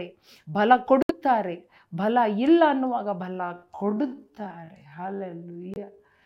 ಬಲ ಕೊಡುತ್ತಾರೆ ಬಲ ಇಲ್ಲ ಅನ್ನುವಾಗ ಬಲ ಕೊಡುತ್ತಾರೆ ಹಾಲೆಲ್ಲುಯ್ಯ